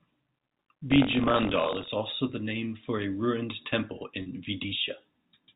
Beejamandal is also the name for a ruined temple in Vidisha.